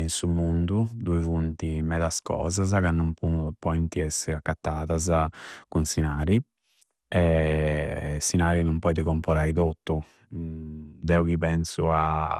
in su mundu dui funti medas cosasa ca non pointi essi accattadasa cun s'inari. S'inari non poidi comporai tottu. Deu chi penzu